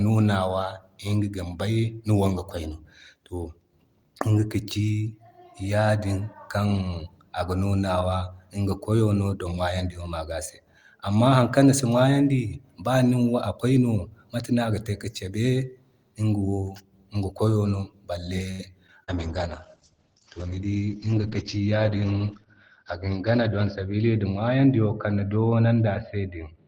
nunawa iɲga gin bay ni woniŋga koyno. To iga ka ci ysadin kan aga nunawa iga koyono da ŋwayandi yaŋo din se Amma haŋ kan nisi ŋwayandi baa ninwo akoyno mate no aga te ki cabe ni wo akoyono balle amin gana. to ni dii iga ka ci yadin agin gana don sabili da ŋwayandiyaŋo kan ni doonandi ase din